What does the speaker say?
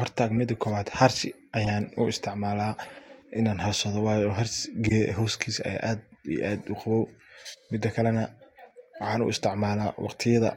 Horta marka kobaad hari ayaan uisticmala in aan harsado waayo harsi geed hostisa ayaa aad iyo aad uqaboob. Mida kale na waxaan uisticmala waqtiyadha